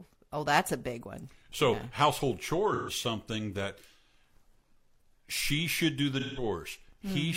oh that's a big one. So, yeah. household chores is something that she should do the chores. Mm-hmm. He